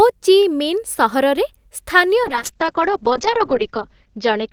ଚି ମିନ୍ ସହରରେ, ସ୍ଥାନୀୟ ରାସ୍ତାକଡ଼ ବଜାରଗୁଡ଼ିକ ଜଣେ